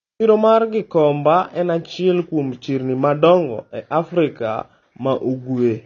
Chiro mar Gikomba en achiel kuom chirni madongo e Afrika ma Ugwe.